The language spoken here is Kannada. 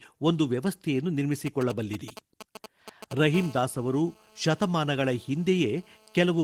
ಒಂದು ವ್ಯವಸ್ಥೆಯನ್ನು ನಿರ್ಮಿಸಿಕೊಳ್ಳಬಲ್ಲಿರಿ ರಹೀಂ ದಾಸ್ ಅವರು ಶತಮಾನಗಳ ಹಿಂದೆಯೇ ಕೆಲವು